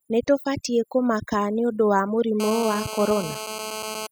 Nĩtubatie kumaka nĩũndũ wa mũrimũ wa Korona?